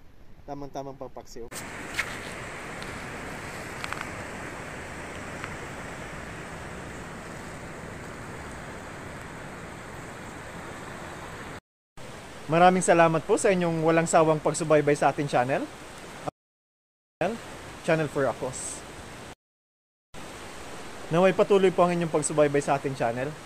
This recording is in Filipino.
tamang tamang pangpaksiw Maraming salamat po sa inyong walang sawang pagsubaybay sa ating channel. Channel for Akos. Naway patuloy po ang inyong pagsubaybay sa ating channel,